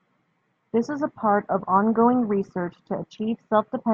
This is a part of ongoing research to achieve self-dependency